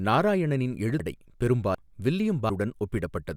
நாராயணனின் எழுத்துநடை பெரும்பாலும் வில்லியம் பாக்னருடன் ஒப்பிடப்பட்டது.